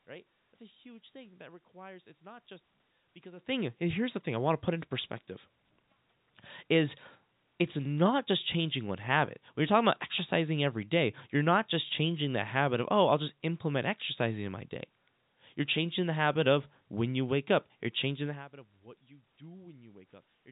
right? That's a huge thing that requires, it's not just because a thing, here's the thing I want to put into perspective is it's not just changing one habit. When you're talking about exercising every day, you're not just changing the habit of, oh, I'll just implement exercising in my day. You're changing the habit of when you wake up. You're changing the habit of what you do when you wake up. You're